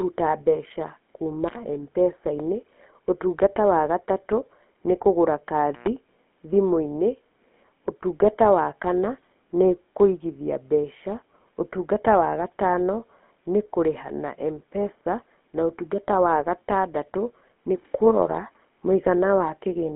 kũruta mbeca kuuna M-Pesa-inĩ, ũtungata wa gatatũ nĩ kũgũra kandi thimũ-inĩ, ũtungata wa kana, nĩ kũigithia mbeca, ũtungata wa gatano nĩ kũrĩha na M-Pesa, na ũtungata wa gatandatũ, nĩ kũrora mũigana wa kĩgĩna